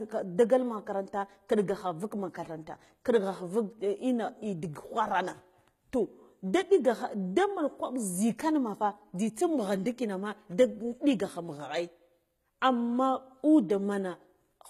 naka digal makaranta kiɗga vuk makaranta kiɗga kha vuk ina khwurana to da digakha daman kwaɓ zikan ma fa jzitsa mugha nɗikina ma da ɗi gacha ai anna ude mina